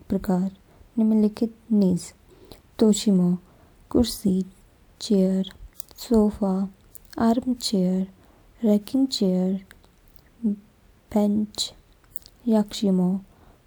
प्रकार निम्नलिखित निज। तोशिमो। कुर्सी, chair, sofa. Armchair, rocking chair. Bench, याकशिमो।